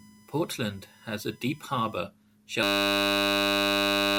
Portland has a deep harbor sheltered islands.